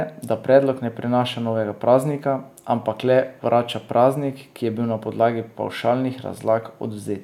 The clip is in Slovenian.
da predlog ne prinaša novega praznika, ampak le vrača praznik, ki je bil na podlagi pavšalnih razlag odvzet.